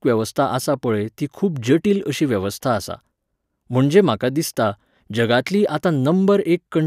वेवस्था आसा पळय ती खूब जटील अशी वेवस्था आसा. म्हणजे म्हाका दिसता, जगांतली आतां नंबर एक